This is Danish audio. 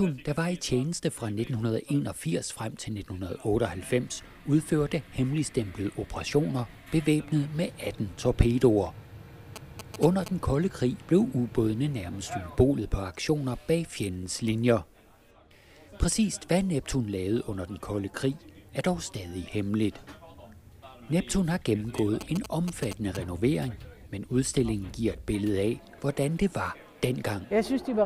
der var i tjeneste fra 1981 frem til 1998, udførte hemmeligstemplede operationer bevæbnet med 18 torpedoer. Under den kolde krig blev ubådene nærmest symbolet på aktioner bag fjendens linjer. Præcist hvad Neptun lavede under den kolde krig, er dog stadig hemmeligt. Neptun har gennemgået en omfattende renovering men udstillingen giver et billede af, hvordan det var dengang. Jeg synes, de var